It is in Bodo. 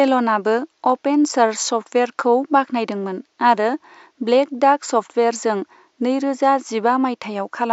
पेलनआबो अपेन स'र्स सफ्टवेयारखौ बाख्नायदोंमोन आरो ब्लेक डाक सफ्टवेयारजों नैरोजा जिबा मायथाइयाव